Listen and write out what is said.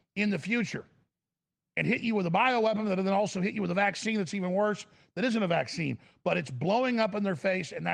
in the future and hit you with a bio weapon that then also hit you with a vaccine that's even worse, that isn't a vaccine, but it's blowing up in their face, and